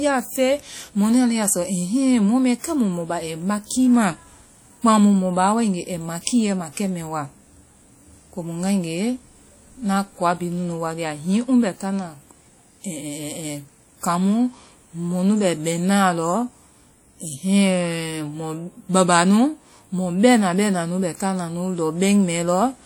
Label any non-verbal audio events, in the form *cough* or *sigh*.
yaa fɛɛe mɔnu anu yaa fɔ, ɛhɛɛ, mɔ mɛɛ, kɛ mu mɔ ba ai makiima, mɔ baa waegee ai makiima lɛi mɛɛ wa. komu ŋ waegee ŋna kowa bhii nu nu wa liya. Hiŋi ŋ bɛ táana *hesitation* kaŋ mu mɔnu bɛ bɛŋnaa a lɔ, ɛhɛɛ, mɔ babaa nu, mɔ bɛɛnaa bɛɛna nu bɛ táananu lɔbɛŋ mɛɛ lɔ,